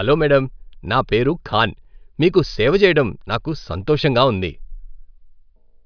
Hello madam, నా పేరు ఖాన్, మీకు సేవ చేయడం నాకు సంతోషంగా ఉంది.